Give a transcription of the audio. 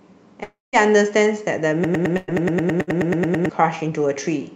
understands that the man crashed into a tree